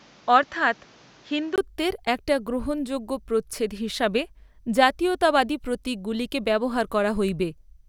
অর্থাত্, হিন্দুত্বের একটা গ্রহণযোগ্য প্রচ্ছদ হিসাবে, জাতীয়তাবাদী প্রতিকগুলিকে ব্যবহার করা হইবে